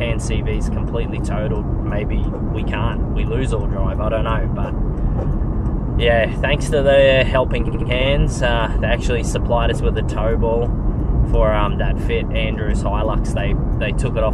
CV is completely totaled, maybe we can't. We lose all drive. I don't know, but yeah, thanks to their helping hands, uh, they actually supplied us with a tow ball for um, that fit Andrews Hilux. They they took it off